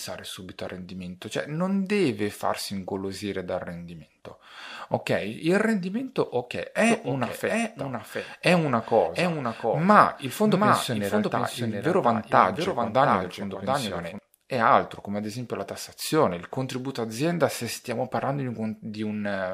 pensare subito al rendimento, cioè non deve farsi ingolosire dal rendimento. Ok? Il rendimento, ok, è una fetta giusta, è una cosa, ma il fondo pensione in realtà il vero vantaggio e guadagno del fondo pensione è altro, come ad esempio la tassazione, il contributo azienda se stiamo parlando di un, di un eh,